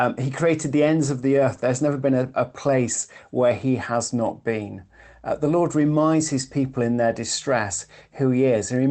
Um, he created the ends of the earth. There's never been a, a place where he has not been. Uh, the Lord reminds his people in their distress who he is. He